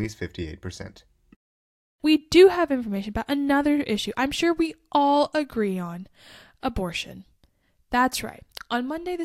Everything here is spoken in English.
least 58%. We do have information about another issue I'm sure we all agree on abortion. That's right. On Monday, the